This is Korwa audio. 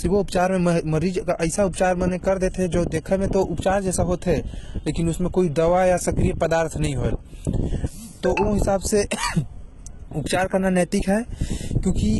के उपचार नैतिक होथे काहे की एम मरीज ला बिना दवाई